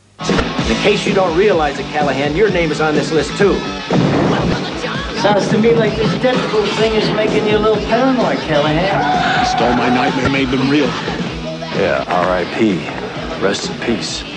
In case you don't realize it, Callahan, your name is on this list, too. Sounds to me like this Dead Pool thing is making you a little paranoid, Callahan. Stole my nightmares and made them real. Yeah, R.I.P. Rest in peace.